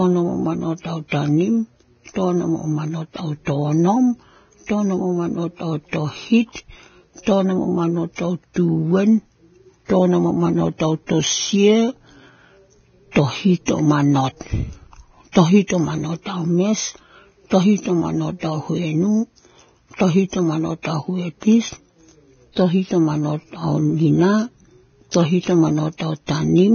tonom o manot ao tanim, tonom o manot ao tonom, tonom o manot ao tohit, tonom o manot ao tuwen, tonom o maton ao tosia, tohit o manot. Tohit o manot ao mes, tohit o manot ao huenu, tohit o manot ao huepis, tohit o manot ao nina, tohit o manot ao tanim.